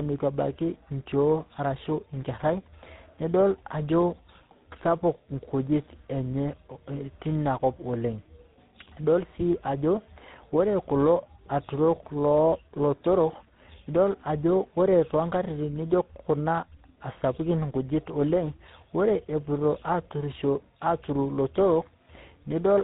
eitu ebaiki nchoo orashu inkerai nidol ajo keisapuk nkujit tenkalo oleng. idol sii ajo ore kulo aturok loolotorok idol ajo ore toonkatitin naijo Kuna sapukin nkujit oleng, ore epoito aaturisho aaturu ilotorok idol